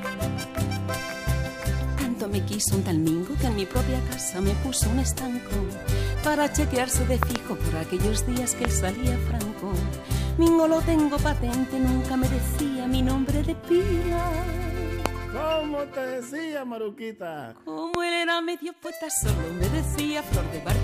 me quiso un tal mingo que en mi propia casa me puso un estanco para chequearse de fijo por aquellos días que él salía franco. Mingo lo tengo patente, nunca me decía mi nombre de pila. ¿Cómo te decía, Maruquita? Como él era medio puesta, solo me decía Flor de